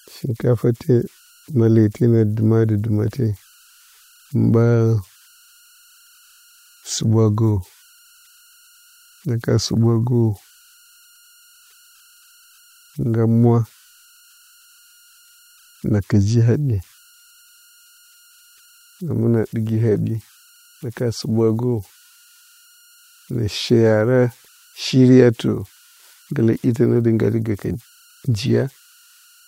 Shinkafate malerite na dɨmadə dəmate hɨm ɓa sooɓwa gərə hɨn ka sooɓwa gərə ngga mwa na kəgi haɓye na mɨna ɗɨ ye haɓye hɨn ka sooɓwa gərə na shara shiriyatərə gəkələ itə nə də ngga də gə ke njiya